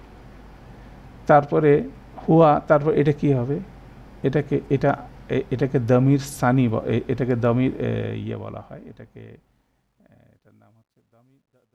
তারপরে হুয়া তারপর এটা কি হবে এটাকে এটা এটাকে দমির সানি এটাকে দমির ইয়ে বলা হয় এটাকে এটার নাম হচ্ছে দমির